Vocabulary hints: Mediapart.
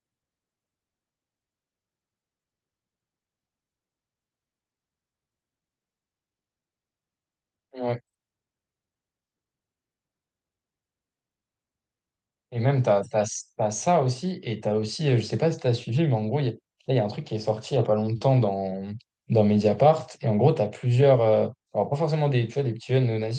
Ouais. Et même, t'as, t'as, t'as ça aussi, et t'as aussi, euh, je sais pas si t'as suivi, mais en gros, il y a, là, il y a un truc qui est sorti il y a pas longtemps dans, dans Mediapart, et en gros, t'as plusieurs, euh, alors pas forcément des, tu vois, des petits jeunes néo-nazis,